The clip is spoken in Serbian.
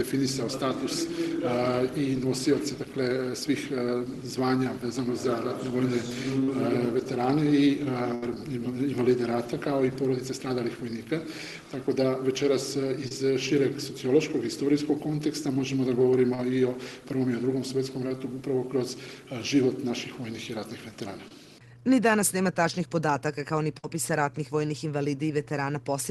definisao status i nosioce dakle, svih zvanja vezano za ratne vojne veterane i invalide rata kao i porodice stradalih vojnika. Tako da večeras iz šireg sociološkog, istorijskog konteksta konteksta možemo da govorimo i o Prvom i o Drugom svetskom ratu upravo kroz e, život naših vojnih i ratnih veterana. Ni danas nema tačnih podataka kao ni popisa ratnih vojnih invalida i veterana posljednjih